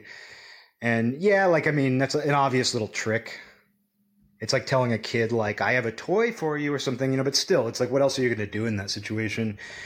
And yeah, like I mean, that's an obvious little trick. It's like telling a kid like, "I have a toy for you" or something, you know. But still, it's like, what else are you going to do in that situation?